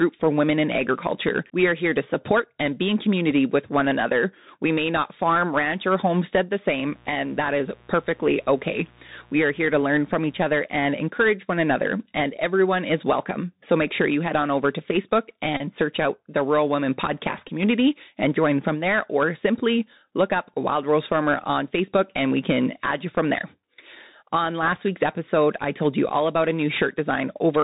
group for women in agriculture. We are here to support and be in community with one another. We may not farm, ranch, or homestead the same, and that is perfectly okay. We are here to learn from each other and encourage one another, and everyone is welcome. So make sure you head on over to Facebook and search out the Rural Women Podcast community and join from there, or simply look up Wild Rose Farmer on Facebook and we can add you from there. On last week's episode, I told you all about a new shirt design over